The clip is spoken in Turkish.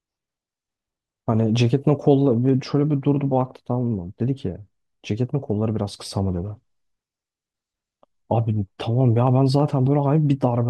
Hani ceketin kolları bir- şöyle bir durdu baktı tamam mı? Dedi ki ceketin kolları biraz kısa mı dedi. Abi tamam ya ben zaten böyle hayır bir darbe